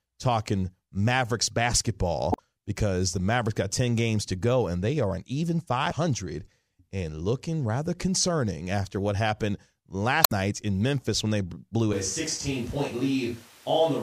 talking Mavericks basketball because the Mavericks got 10 games to go and they are an even 500 and looking rather concerning after what happened last night in Memphis when they blew a 16 point lead on the